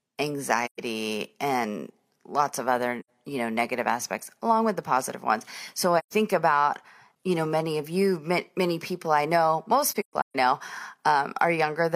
anxiety and lots of other, you know, negative aspects along with the positive ones. So, I think about you know, many of you, many people I know, most people I know, um, are younger